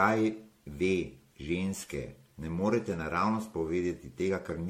ve, ženske, ne morete naravnost povedati tega, kar